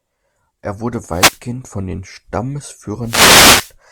Er wurde weitgehend von den Stammesführern beherrscht,